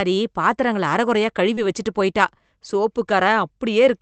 பாத்திரங்கள அரைகுறையா கழுவி வெச்சுட்டு போயிட்டா... சோப்புக்கு கற அப்படியே இருக்கு